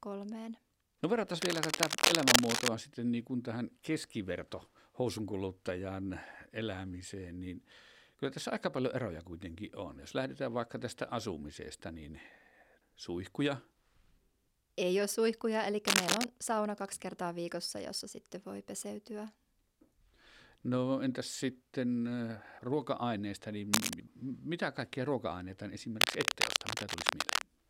kolmeen. No verrataan vielä tätä elämänmuotoa sitten niin kuin tähän keskiverto housunkuluttajan elämiseen, niin kyllä tässä aika paljon eroja kuitenkin on. Jos lähdetään vaikka tästä asumisesta, niin suihkuja? Ei ole suihkuja, eli meillä on sauna kaksi kertaa viikossa, jossa sitten voi peseytyä. No entäs sitten äh, ruoka-aineista, niin mitä kaikkia ruoka-aineita esimerkiksi ette osta? Mitä tulisi mieleen?